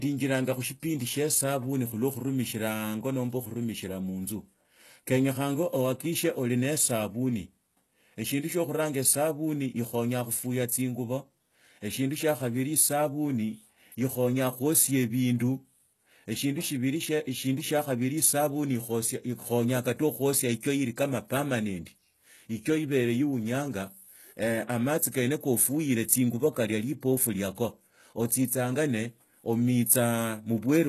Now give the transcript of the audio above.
Ndiinjiranya khushibindi shia esabuni khulwa khurumishilo ango nomba khurumishila munzu kenyakhanga ohakikishie oline esabuni, eshindu shiokhuranga esabuni ikhonyaa khufuya tsinguba eshindu shia khabili esabuni ikhonyaa khuasia ebindu eshindu shindi shiakhabili, esabuni ikhonyanga kata khuosia echo ili kama permanent lehoo ibere lunyanya amatsi kene koofiuire tsingubo kalia lipofu liako otsitsanga ne amitsa mubweru